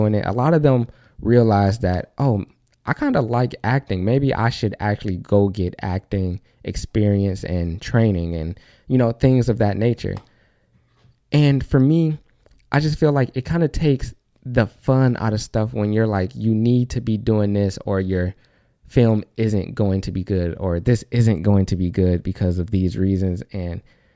doing it. A lot of them realized that, oh, I kind of like acting. Maybe I should actually go get acting experience and training and, you know, things of that nature. And for me, I just feel like it kind of takes the fun out of stuff when you're like, you need to be doing this or your film isn't going to be good or this isn't going to be good because of these reasons. And